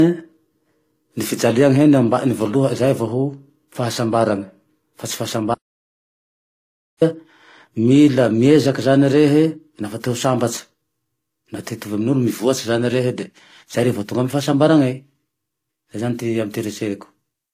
e, ny fijaliny he no ambany, ny voalohany zay vo ho fahasambarane, fa tsy fahasambarane mila miezaky zane rehe lafa te ho sambatsy, na te hitovy amin'olo, mivoatsy zane rehe de zay vo rehe vo tonga amy fahasambarane, zay zane amy ty eritreriko.